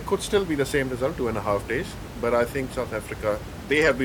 could still be the same result, two and a half days. But I think South Africa they have